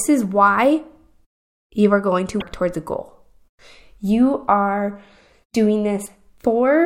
is why you are going to work towards a goal. You are doing this for